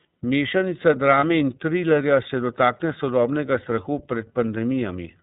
Mešanica drame in trilerja se dotakne sodobnega strahu pred pandemijami.